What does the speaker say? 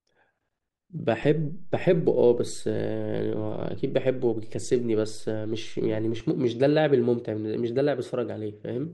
بحب بحبه اه بس آه، يعني هو اكيد بحبه وبيكسبني بس آه، مش يعني مش م- مش ده اللاعب الممتع مش ده اللاعب اتفرج عليه فاهم